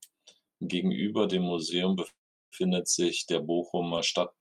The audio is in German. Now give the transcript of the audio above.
Gegenüber dem Museum befindet sich der Bochumer